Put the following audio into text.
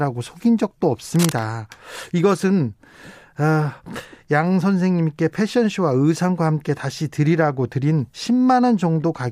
속인 적도 없습니다. 이것은 어, 양 선생님께 패션쇼와 의상과 함께 다시 드리라고 드린 10만 원 정도